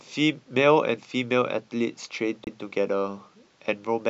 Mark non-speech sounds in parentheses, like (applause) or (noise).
(unintelligible) male and female athletes trained together and romance